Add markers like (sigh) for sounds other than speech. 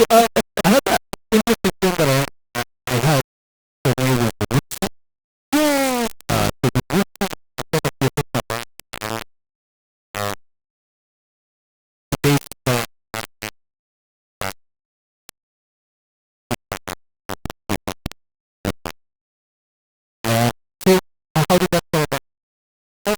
um, (laughs) another interesting song that I uh, I had from you was Rootsy. Yeah. Uh, so with Rootsy, I felt like you're talking about how um today's society has these beauty standards and what you know things like that things that put pressure on people you need to look like this you need to um so how, how did that come about